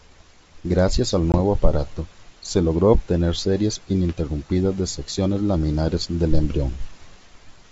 Gracias al nuevo aparato, se logró obtener series ininterrumpidas de secciones laminares del embrión.